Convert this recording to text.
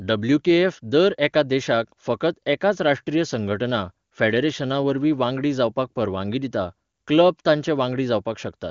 WKF. दर एका देशाक फकत एकाच राष्ट्रीय संघटना, फेडरेशना वरवीं वांगडी जावपाक परवानगी दिता, क्लब तांचे वांगडी जावपाक शकतात.